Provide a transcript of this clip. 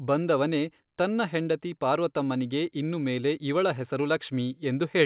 ಬಂದವನೇ ತನ್ನ ಹೆಂಡತಿ ಪಾರ್ವತಮ್ಮನಿಗೆ ಇನ್ನು ಮೇಲೆ ಇವಳ ಹೆಸರು ಲಕ್ಷ್ಮಿ, ಎಂದು